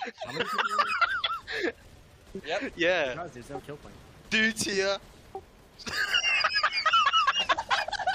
yep. Yeah. Because there's no kill point